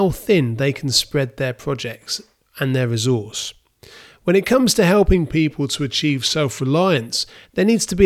thin they can spread their projects and their resource. When it comes to helping people to achieve self reliance, there needs to be